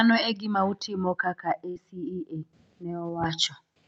mano e gima utimo kaka ACEA", ne owacho.